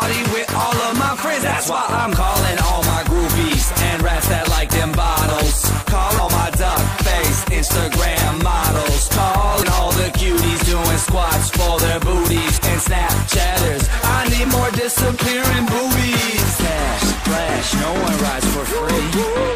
party with all of my friends. That's why I'm calling all my groupies and rats that like them bottles. Calling all my duck face Instagram models. Calling all the cuties doing squats for their booties and Snapchatters. I need more disappearing boobies. cash, flash, no one rides for free.